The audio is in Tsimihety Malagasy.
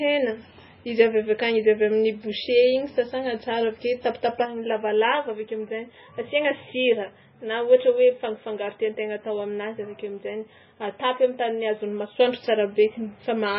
hena, izy avy avy akagny izy avy amin'ny boucher igny sasagna tsara avy ake tapatapahina lavalava avy akeo amin-jay asiagna sira na ohatra hoe afangafangaro tian-tegna atao aminazy avy ake amin-jainy atapy am'tany niazon'ny masoandro tsara bekiny fa